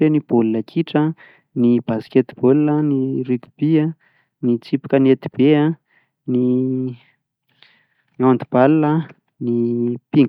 hoe ny baolina kitra an, ny basketball, ny rugby an, ny tsipi kanety be an, ny hand ball an, ny ping